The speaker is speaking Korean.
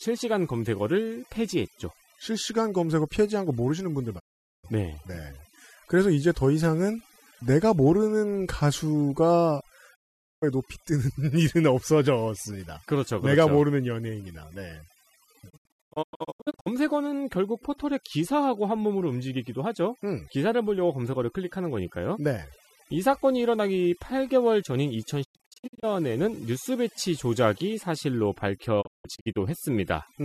실시간 검색어를 폐지했죠. 실시간 검색어 폐지한 거 모르시는 분들 네. 네. 그래서 이제 더 이상은 내가 모르는 가수가 높이 뜨는 일은 없어졌습니다. 그렇죠, 그렇죠. 내가 모르는 연예인이나, 네. 음. 어, 그리고 검색어는 결국 포털의 기사하고 한 몸으로 움직이기도 하죠. 음. 기사를 보려고 검색어를 클릭하는 거니까요. 네. 이 사건이 일어나기 8개월 전인 2017년에는 뉴스 배치 조작이 사실로 밝혀지기도 했습니다.